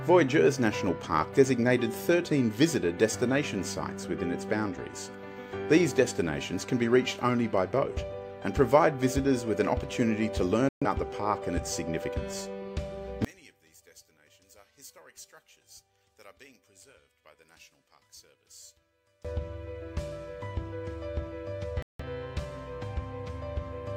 Voyageurs National Park designated 13 visitor destination sites within its boundaries, these destinations can be reached only by boat and provide visitors with an opportunity to learn about the park and its significance. Many of these destinations are historic structures that are being preserved by the National Park Service.